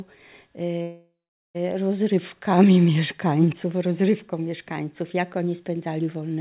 E, rozrywkami mieszkańców, rozrywką mieszkańców, jak oni spędzali wolny